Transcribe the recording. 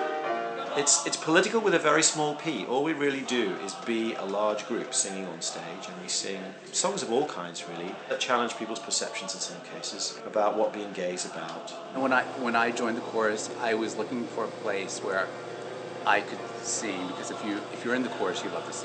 It's, it's political with a very small p. All we really do is be a large group singing on stage, and we sing songs of all kinds, really, that challenge people's perceptions in some cases about what being gay is about. And when I, when I joined the chorus, I was looking for a place where I could sing, because if, you, if you're in the chorus, you love to sing